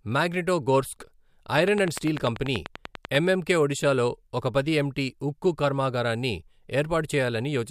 Magnitogorsk Iron and Steel Company, MMK ఒడిశాలో ఒక పది ఎమ్టీ ఉక్కు కర్మాగారాన్ని ఏర్పాటు చేయాలని